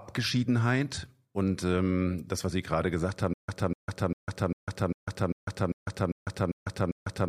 Abgeschiedenheit und ähm, das, was Sie gerade gesagt haben, beispielsweise